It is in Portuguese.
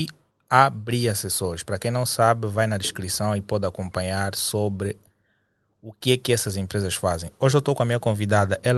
Abrir Acessores Para quem não sabe, vai na descrição e pode acompanhar sobre o que é que essas empresas fazem. Hoje eu estou com a minha convidada, ela